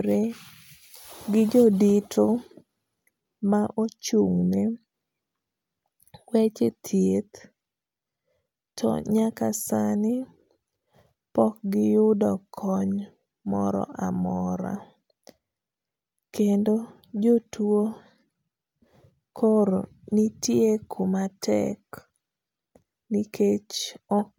gi jo dito ma ochung' ne weche thieth. To nyaka sani pok giyudo kony moro amora kendo jo tuo koro nitie kuma tek nikech ok